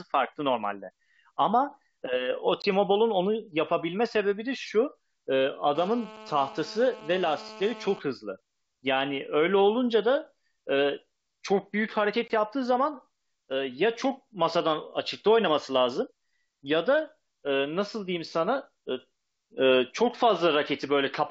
farklı normalde. Ama e, o Timo Boll'un onu yapabilme sebebi de şu. e, adamın tahtası ve lastikleri çok hızlı. Yani öyle olunca da e, çok büyük hareket yaptığı zaman e, ya çok masadan açıkta oynaması lazım ya da e, nasıl diyeyim sana e, e, çok fazla raketi böyle